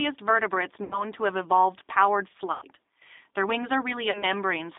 vertebrates to have evolved powered flight. Their wings are really a membrane